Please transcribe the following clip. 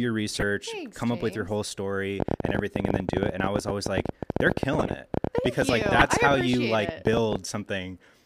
your research, Thanks, come James. up with your whole story and everything and then do it. And I was always like, they're killing it. Thank because you. like that's I how you like it. build something